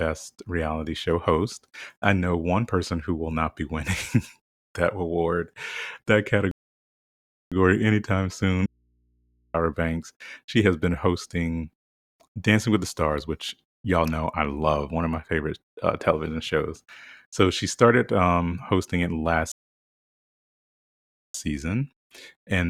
best reality show host. I know one person who will not be winning that award, that category anytime soon, Tyra Banks. She has been hosting Dancing with the Stars, which y'all know I love, one of my favorite uh, television shows. So she started um, hosting it last season, and